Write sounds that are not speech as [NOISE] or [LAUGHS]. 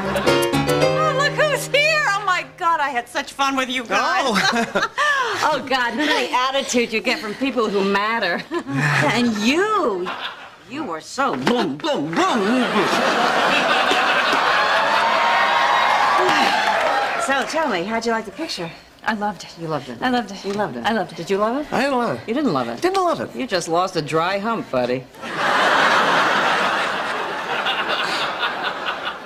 Oh, look who's here! Oh, my God, I had such fun with you guys. Oh, [LAUGHS] oh God, the attitude you get from people who matter. [LAUGHS] and you, you are so boom, boom, boom. So tell me, how'd you like the picture? I loved it. You loved it. I loved it. You loved it. I loved it. Did you love it? I didn't love it. You didn't love it. Didn't love it. You just lost a dry hump, buddy.